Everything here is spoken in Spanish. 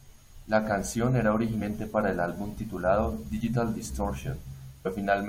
La canción era originalmente para el álbum titulado Digital Distortion, fue finalmente